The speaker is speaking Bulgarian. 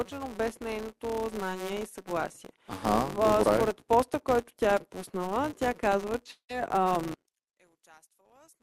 излъчено без нейното знание и съгласие. Ага, в, добре. Според поста, който тя е пуснала, тя казва, че е участвала, снимала